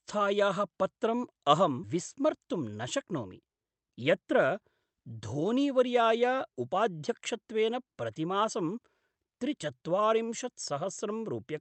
संस्थायाः पत्रं अहं विस्मर्तुं न शक्नोमि, यत्र धोनीवर्याय उपाध्यक्षत्वेन प्रतिमासं त्रिचत्वारिंशत्सहस्रं